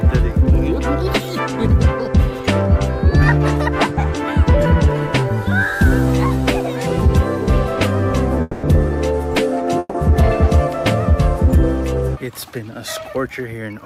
It's been a scorcher here in